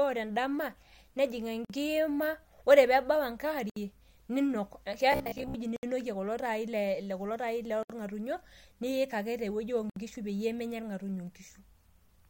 tenkolong nejing enkima ore pebau enkaarie ninok .keeta ake ewueji ninokie kulo taai le kulo taai lorrngatunyo niik ake tewueji oonkishu peyie menya nkishu irngatunyo